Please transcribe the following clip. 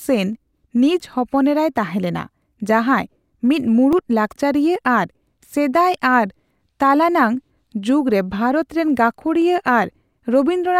ᱥᱮᱱ ᱱᱤᱡ ᱦᱚᱯᱚᱱᱮᱨᱟᱭ ᱛᱟᱦᱮᱸ ᱞᱮᱱᱟ, ᱡᱟᱦᱟᱸᱭ ᱢᱤᱫ ᱢᱩᱲᱩᱫ ᱞᱟᱠᱪᱟᱨᱤᱭᱟᱹ ᱟᱨ ᱥᱮᱫᱟᱭ ᱟᱨ ᱛᱟᱞᱟᱱᱟᱝ ᱡᱩᱜᱽ ᱨᱮ ᱵᱷᱟᱨᱚᱛ ᱨᱮᱱ ᱜᱟᱹᱠᱷᱩᱲᱤᱭᱟᱹ ᱟᱨ ᱨᱚᱵᱤᱱᱫᱽᱨᱚᱱᱷᱟᱛ